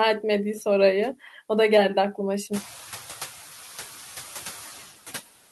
etmediyse orayı. O da geldi aklıma şimdi.